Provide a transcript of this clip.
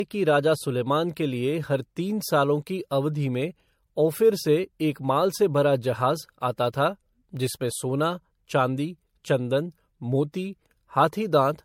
कि राजा सुलैमान के लिए हर तीन सालों की अवधि में ओफिर से एक माल से भरा जहाज़ आता था जिसमें सोना, चाँदी, चँदन, मोती, हाथी दाँत,